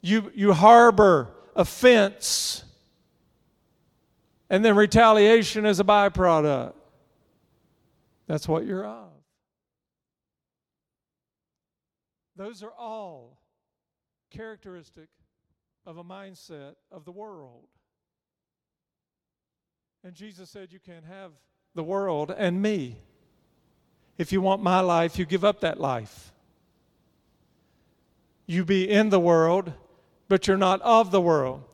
You, you harbor offense, and then retaliation is a byproduct. That's what you're of. Those are all characteristic of a mindset of the world. And Jesus said, You can't have the world and me. If you want my life, you give up that life. You be in the world, but you're not of the world.